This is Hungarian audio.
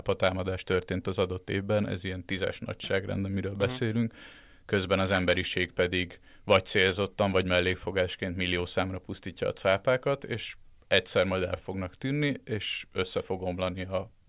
cápatámadás történt az adott évben, ez ilyen tízes nagyságrend, amiről mhm. beszélünk, közben az emberiség pedig vagy célzottan, vagy mellékfogásként millió számra pusztítja a cápákat, és egyszer majd el fognak tűnni, és össze fog omlani a